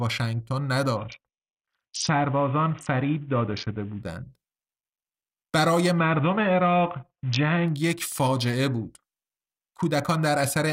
واشنگتن نداشت. سربازان فریب داده شده بودند. برای مردم عراق جنگ یک فاجعه بود. کودکان در اثر